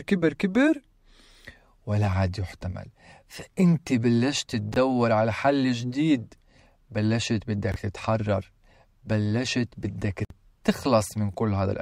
كبر كبر ولا عاد يحتمل فأنت بلشت تدور على حل جديد بلشت بدك تتحرر بلشت بدك تخلص من كل هذا